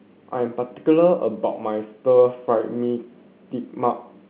I am particular about my Stir Fry mee mak